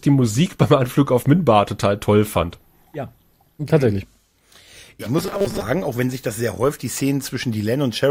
die Musik beim Anflug auf Minbar total toll fand. Ja, tatsächlich. Ich muss auch sagen, auch wenn sich das sehr häuft, die Szenen zwischen Dylan und